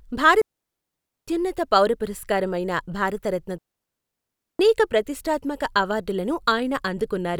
భారతదేశ అత్యున్నత పౌర పురస్కారమైన భారతరత్నతో అనేక ప్రతిష్టాత్మక అవార్డులను ఆయన అందుకున్నారు.